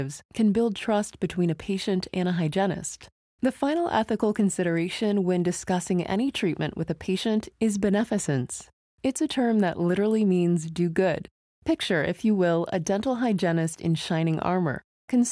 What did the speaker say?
can build trust between a patient and a hygienist. The final ethical consideration when discussing any treatment with a patient is beneficence. It's a term that literally means do good. Picture, if you will, a dental hygienist in shining armor.